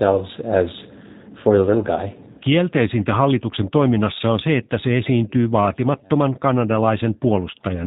themselves as for the little guy. Kielteisintä hallituksen toiminnassa on se, että se esiintyy vaatimattoman kanadalaisen puolustajana,